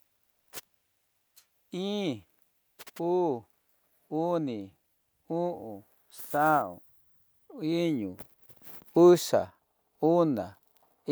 Ii, uu, oni, o'on, xaon, iño, uxa, ona,